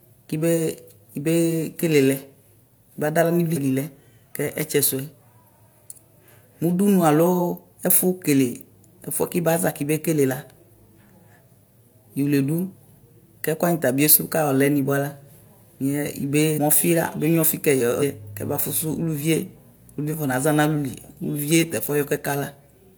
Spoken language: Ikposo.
kebe kebe kele lɛ kibadʋ aɣla nʋ ivlitsɛli le kɛ ɛtsɛsoɛ mʋ udʋnʋ alo ɛfʋkele ɛfʋɛ kibaza kibe kelela iwledʋ kɛkʋ wani ta abiesu kayɔlɛ ni bʋala mɛ ibe mʋ ɔfia abenyua ɔfi kɔsiɛ kaba fusu ʋlʋvie ʋlʋvie afɔnaza nalʋli